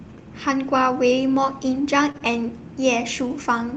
Han Guangwei Mok Ying Jang and Ye Shufang